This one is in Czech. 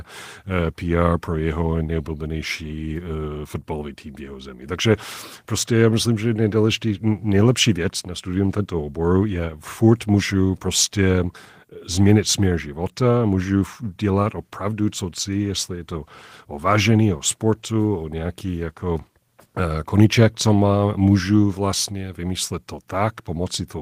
PR pro jeho nejoblíbenější fotbalový tým v jeho zemi. Takže prostě já myslím, že nejlepší věc na studium tento oboru je furt můžu prostě změnit směr života, můžu dělat opravdu, co chci, jestli je to o vážení, o sportu, o nějaký jako Eh, koníček, co má můžu vlastně vymyslet to tak, pomoci toho